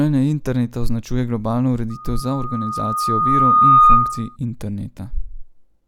interneta označuje globalno ureditev za organizacijo virov in funkcij interneta.